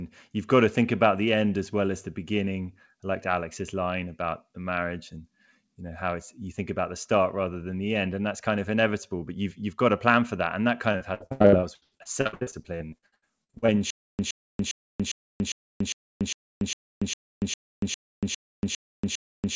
and you've got to think about the end as well as the beginning. I liked Alex's line about the marriage and you know how it's you think about the start rather than the end and that's kind of inevitable but you've you've got a plan for that and that kind of has parallels with sell discipline when should